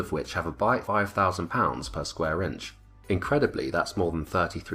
of which have a bite 5,000 pounds per square inch. Incredibly, that's more than 33